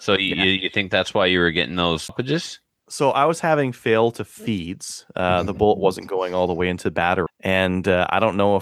so you, yeah. you think that's why you were getting those stoppages? So I was having fail to feeds. Uh, mm-hmm. The bolt wasn't going all the way into battery, and uh, I don't know